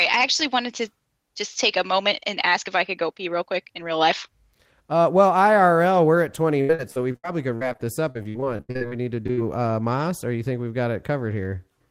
I actually wanted to just take a moment and ask if I could go pee real quick in real life. Uh, well, IRL, we're at 20 minutes, so we probably could wrap this up if you want. Do you think we need to do uh, Moss, or you think we've got it covered here?